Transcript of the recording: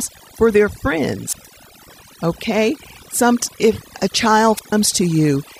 for their friends. Okay. Some, if a child comes to you